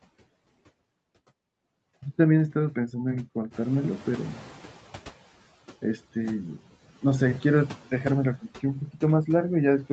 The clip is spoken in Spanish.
Yo también he estado pensando en cortármelo, pero este, no sé, quiero dejármelo como que un poquito más largo y ya después